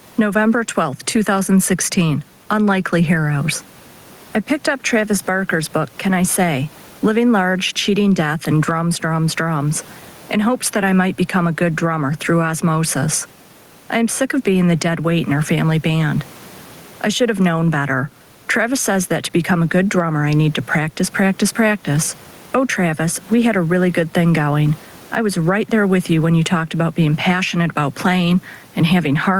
November 12, 2016, Unlikely Heroes. I picked up Travis Barker's book, Can I Say? Living Large, Cheating Death, and Drums, Drums, Drums, in hopes that I might become a good drummer through osmosis. I am sick of being the dead weight in our family band. I should have known better. Travis says that to become a good drummer, I need to practice, practice, practice. Oh, Travis, we had a really good thing going. I was right there with you when you talked about being passionate about playing and having heart